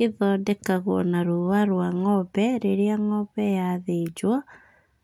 gĩthondekagwo na rũwa rwa ng'ombe, rĩrĩa ng'ombe yathĩnjwo,